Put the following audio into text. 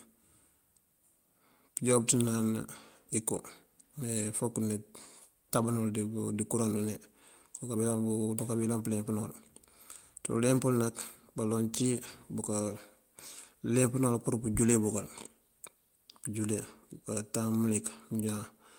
pënjúwáabëţënan inko mee fok këdune tabëlo dí kuraŋ dune këduka bi yëlan pëleempëna wël. Ţí uleemp uwul nak, baloŋ cí bukaleempëna pur pëjúla bëkël pëjúla. Bunkatan mëlik unjá